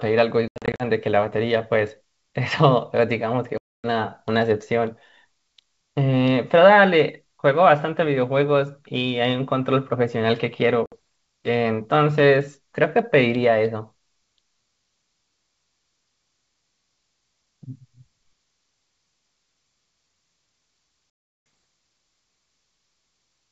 pedir algo igual de grande que la batería, pues eso digamos que una, una excepción. Eh, pero dale, juego bastante videojuegos y hay un control profesional que quiero. Eh, entonces, creo que pediría eso.